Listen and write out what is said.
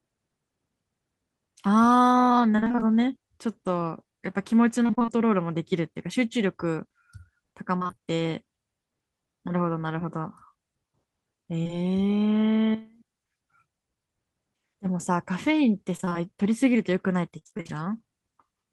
ああ、なるほどね。ちょっと、やっぱ気持ちのコントロールもできるっていうか、集中力高まって、なるほど、なるほど。ええー。でもさ、カフェインってさ、取りすぎると良くないって聞くじゃん